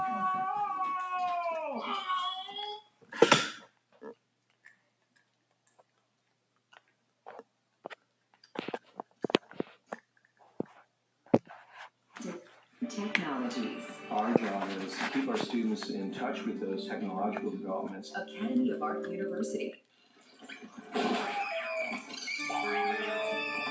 counties. Our job is to keep our students in touch with those technological developments. Academy of Art University.